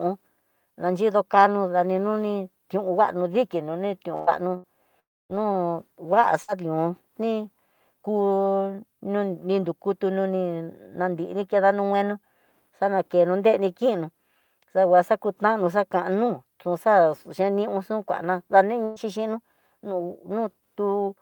nandiyo kano dani nuni tiú kuano no dikinó né tió nguanó no daxa dión ni ku ni nru kutu, na nrini kida nu ngueno xanakeno nreni kuinó xanguaxakutandó xakan nú uxa xhenixu kuana daneñaxi xhinó no no tú